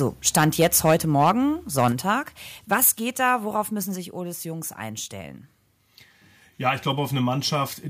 Stand jetzt heute Morgen, Sonntag. Was geht da? Worauf müssen sich Oles Jungs einstellen? Ja, ich glaube, auf eine Mannschaft,